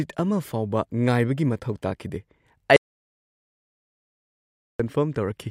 ꯑꯃ ꯐꯥꯎꯕ ꯉꯥꯏꯕꯒꯤ ꯃꯊꯧ ꯇꯥꯈꯤꯗꯦ꯫ ꯀꯟꯐꯔꯝ ꯇꯧꯔꯛꯈꯤ!